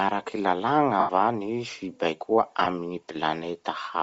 Magnaraky lalàna va gny fibaikoa amy gny planeta